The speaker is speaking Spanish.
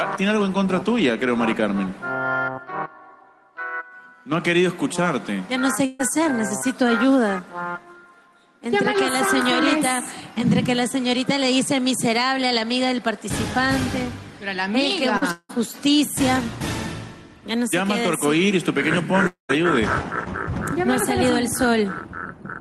Tiene algo en contra tuya, creo, Mari Carmen. No ha querido escucharte. Ya no sé qué hacer, necesito ayuda. Entre que la señorita, entre que la señorita le dice miserable a la amiga del participante. Pero que busca justicia. Llama a tu tu pequeño pony ayude. No ha salido el sol.